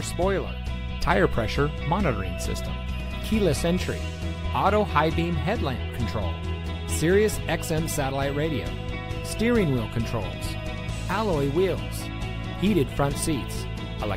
spoiler, tire pressure monitoring system, keyless entry, auto high beam headlamp control, Sirius XM satellite radio, steering wheel controls, alloy wheels, heated front seats,